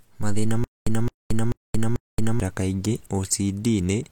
Mathĩna kaingĩ (OCD) nĩ